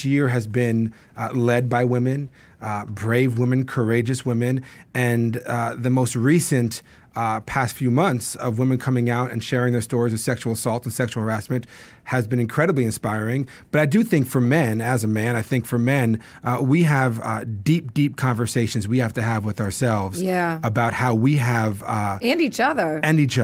year has been uh, led by women, uh, brave women, courageous women, and uh, the most recent uh, past few months of women coming out and sharing their stories of sexual assault and sexual harassment has been incredibly inspiring. But I do think for men, as a man, I think for men, uh, we have uh, deep, deep conversations we have to have with ourselves yeah. about how we have. and each other. And each